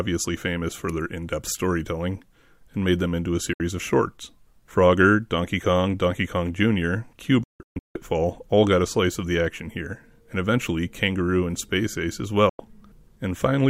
obviously famous for their in depth storytelling, and made them into a series of shorts. Frogger, Donkey Kong, Donkey Kong Jr., Q*bert, and Pitfall all got a slice of the action here, and eventually Kangaroo and Space Ace as well. And finally,